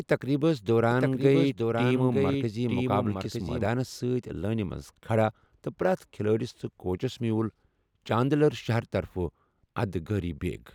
تقریبَس دوران گٔیی ٹیٖمہٕ مرکٔزی مُقٲبلہٕ کِس مٲدانَس سۭتۍ لٲنہِ منٛز کھڑا تہٕ پرٛیتھ کھلٲڈس تہٕ کوچَس میول چاندلر شہر طرفہٕ ادگٲری بیگ۔